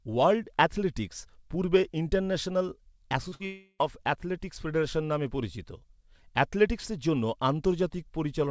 world athletics, পূর্বে international association of athletics federation নামে পরিচিত, অ্যাথলেটিক্সের জন্য আন্তর্জাতিক পরিচালনা